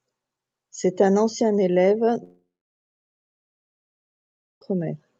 C'est un ancien élève d'outre-mer.